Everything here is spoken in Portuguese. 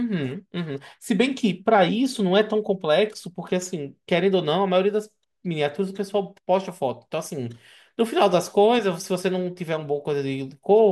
Uhum, uhum. Se bem que para isso não é tão complexo, porque assim, querendo ou não, a maioria das miniaturas o pessoal posta foto. Então, assim, no final das coisas, se você não tiver uma boa coisa de cor,